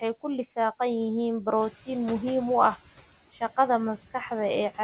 ay ku lifaaqan yihiin borotiin muhiim u ah shaqada maskaxda ee